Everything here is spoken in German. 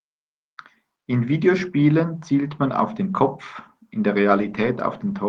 In Videospielen zielt man auf den Kopf, in der Realität auf den